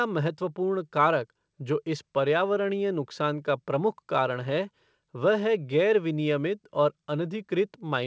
महत्वपूर्ण कारक जो इस पर्यावरणीय नुकसान का प्रमुख कारण है, वह है गैर विनियमित और अनधिकृत माइनिंग।